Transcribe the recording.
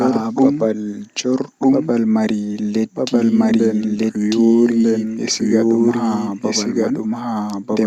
ha babal jei wala mburi to awuiti ndei atagga dum didi to a taggi didi alora